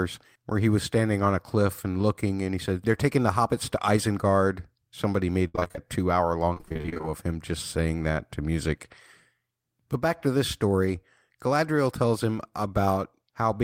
where he was standing on a cliff and looking, and he said, They're taking the hobbits to Isengard somebody made like a two hour long video of him just saying that to music. But back to this story Galadriel tells him about how